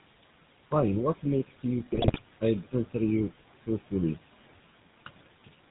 Fine, what makes you think I'd answer you truthfully?